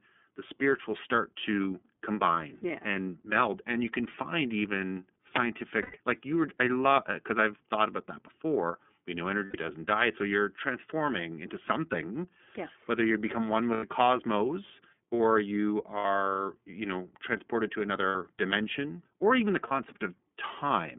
the spiritual start to combine yeah. and meld and you can find even scientific like you were i love because uh, i've thought about that before we know energy doesn't die so you're transforming into something yes whether you become one with cosmos or you are you know transported to another dimension or even the concept of time